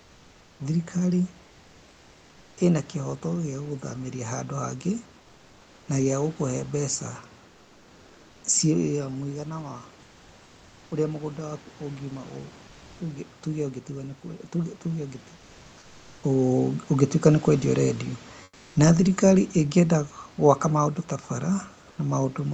thirikari ĩna kĩhoto gĩa gũgũthamĩria handũ hangĩ, na gĩagũkũhe mbeca ciĩ mũigana wa ũrĩa mũgũnda waku ũngiuma tuge ũngĩtuĩka nĩ kwendio ũrendio. Na thirikari ingĩenda gwaka maũndũ ta bara na maũndũ